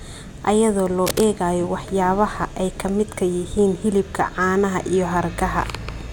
iyadoo loo eegayo waxyaabaha ay ka midka yihiin hilibka, caanaha iyo hargaha.